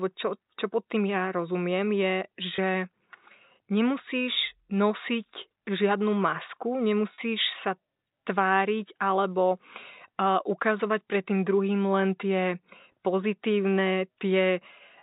čo čo pod tým ja rozumiem, je, že nemusíš nosiť žiadnu masku, nemusíš sa tváriť alebo uh, ukazovať pre tým druhým len tie pozitívne, tie uh,